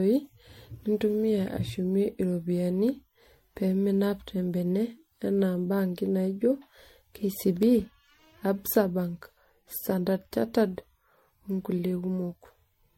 nintumia ashumie ropiyani peminap te mbene ana bank naijo kcb,absa bank, standard chartered o ng'ulie kumok.